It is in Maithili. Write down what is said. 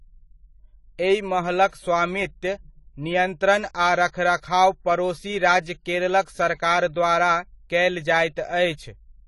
एहि महलक स्वामित्व, नियंत्रण आ रखरखाव पड़ोसी राज्य केरलक सरकार द्वारा कयल जाइत अछि।